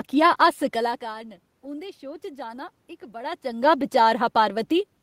मजाकिया हास्य कलाकार न। उं'दे शो च जाना इक बड़ा चंगा बिचार हा, पार्वती।